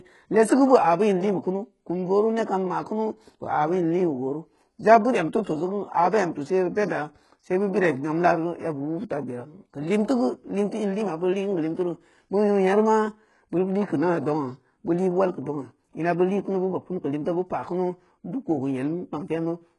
leesu puu beu a beu in linbe kunu kum boru neb kam ma kunu beu a beu in linbe koru za beu emteu tusi geu a beu em tusiye geu bedya sei beu birai geu yenlaru geu ya beu wuu beuta gberah keu lim teu geu limteu in linbeya beu li kin keu li euro beu ngee nyerema bid beu li keu na dong’a libeu wal keu dong’a ina beu li kunu beu bob kein keu limta beu pakunu beu ko keu nyelem kpang temu